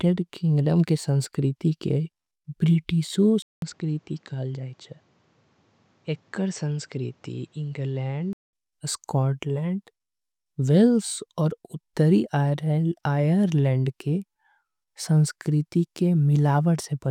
किंगडम के सांस्कृति के ब्रिटिशों संस्कृतिकाल। आय छे एकर संस्कृति इंग्लैंड, स्कॉटलैंड, वेल्स और उत्तरी। आयरलैंड के संस्कृति के मिलावट से